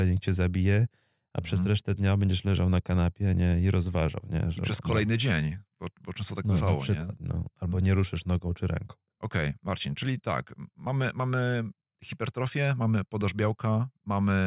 trening cię zabije, a mhm. przez resztę dnia będziesz leżał na kanapie nie, i rozważał. Nie, że, przez no. kolejny no, dzień, bo, bo, często tak no, bywało. Przykład, nie? No, albo nie ruszysz nogą czy ręką. Okej, okay, Marcin, czyli tak, mamy, mamy hipertrofię, mamy podaż białka, mamy